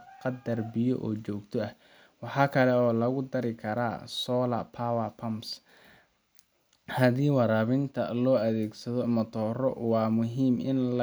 qadar biyo ah oo joogto ah. Waxaa kale oo lagu dari karaa solar-powered pumps– haddii waraabinta loo adeegsado matooro, waxaa muhiim ah in